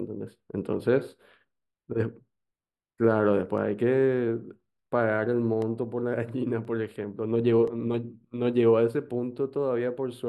¿entendés? Entonces, de- claro, después hay que pagar el monto por la gallina, por ejemplo. No llegó, no, no llegó a ese punto todavía, por